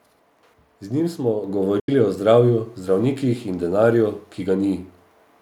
Z njim smo govorili o zdravju, zdravnikih in denarju, ki ga ni.